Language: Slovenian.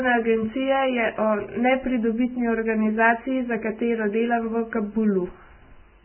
agencije je, o nepridobitni organizaciji, za katero delam v Kabulu.